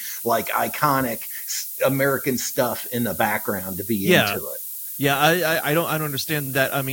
like iconic American stuff in the background to be yeah. into it. Yeah, I, I don't I don't understand that. I